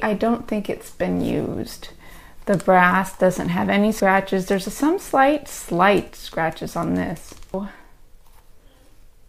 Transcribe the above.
I don't think it's been used. The brass doesn't have any scratches. There's some slight, slight scratches on this.